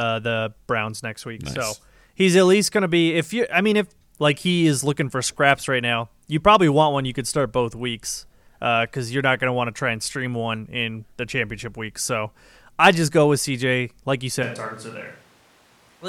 uh, the Browns next week. Nice. So he's at least going to be if you. I mean, if like he is looking for scraps right now, you probably want one you could start both weeks because uh, you're not going to want to try and stream one in the championship week. So I just go with CJ. Like you said, targets are there.